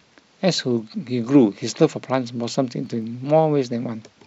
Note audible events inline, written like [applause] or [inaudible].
as [unintelligible] grew his love for plants blossomed to more ways than one